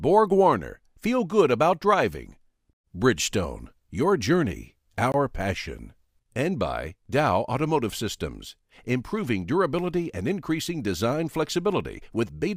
Borg Warner. Feel good about driving. Bridgestone. Your journey, our passion. And by Dow Automotive Systems. Improving durability and increasing design flexibility with